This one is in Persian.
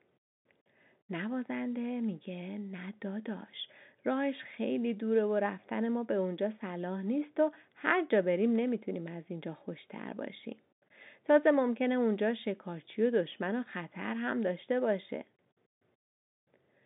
نوازنده میگه نه داداش راهش خیلی دوره و رفتن ما به اونجا صلاح نیست و هر جا بریم نمیتونیم از اینجا خوشتر باشیم. تازه ممکنه اونجا شکارچی و دشمن و خطر هم داشته باشه.